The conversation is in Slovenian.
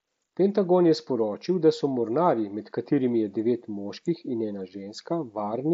Pentagon je sporočil, da so mornarji, med katerimi je devet moških in ena ženska, varni